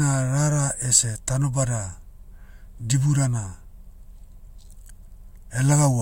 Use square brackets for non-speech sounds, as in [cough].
ena rara ese tanobada, diburana, [hesitation] lagaua